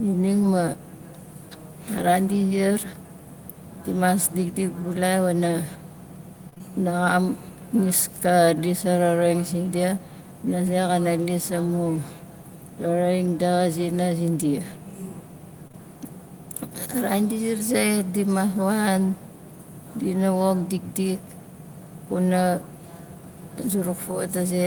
xuning ma a ran di ziar di mas dikdik bulai wana naxam nis ka lis a roroing sin dia xuna ze xanai lis amu roroing daxa zina zindia a rain di ziar zait di mas fawan dina wok dikdik kuna zuruk fauwaat a ze